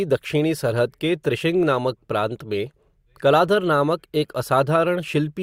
दक्षिणी सरहद के, त्रिशृंग नामक प्रांत में, कलाधर नामक, एक असाधारण शिल्पी